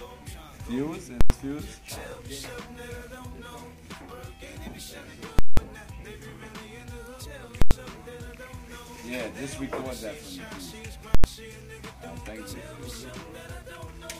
Fuse and it's fuse. Yeah, just record that for me. Uh, thank you.